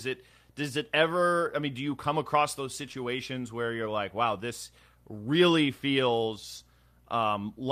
it does it ever? I mean, do you come across those situations where you're like, wow, this really feels um,